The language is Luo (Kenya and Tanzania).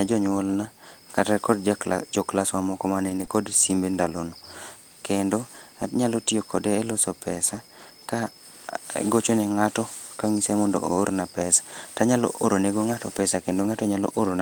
jonyuolna, kata kod jaklaswa joklaswa moko mane nikod sime ndalono. Kendo, anyalo tiyo kode e loso pesa ka agocho ne ng'ato, ka ang'ise mondo oorna pesa. Tanyalo orone go ng'ato pesa kendo ng'ato nyalo oro